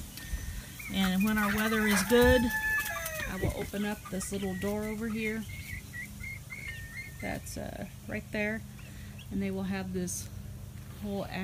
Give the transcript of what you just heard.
And when our weather is good, I will open up this little door over here. That's uh, right there. And they will have this whole